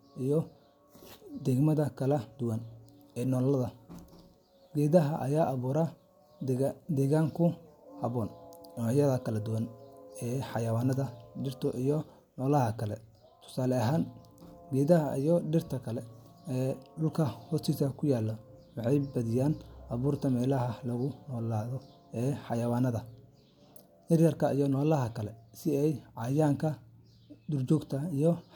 iyo deegaanada kala duwan ee noolaha. Geedaha ayaa abuura deegaan ku habboon noocyada kala duwan ee xayawaanka, dhirta, iyo noolaha kale. Tusaale ahaan, geedaha iyo dhirta kale ee dhulka hoostiisa ku yaal waxay badiyaa abuuraan meelaha lagu noolaado ee xayawaanka yaryar iyo noolaha kale, sida cayayaanka. , duurjoogta, iyo